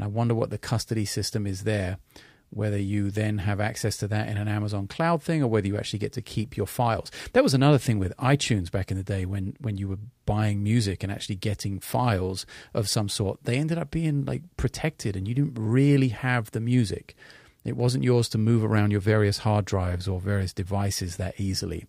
I wonder what the custody system is there whether you then have access to that in an Amazon cloud thing or whether you actually get to keep your files. That was another thing with iTunes back in the day when when you were buying music and actually getting files of some sort. They ended up being like protected and you didn't really have the music. It wasn't yours to move around your various hard drives or various devices that easily.